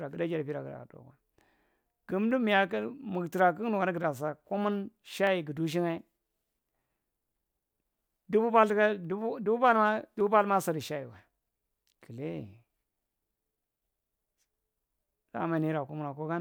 ghuda jedi evira kig hara tuwa gumdu miyaa kall muk- tra kugnu kana guda sa common shayi gudug’shingae dubu ipaathu dubu paalthu maa sadu shaayiwae killae zaamani ra kumura kwa gan